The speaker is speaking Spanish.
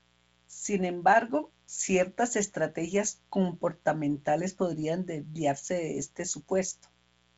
Sin embargo, ciertas estrategias comportamentales podrían desviarse de este supuesto.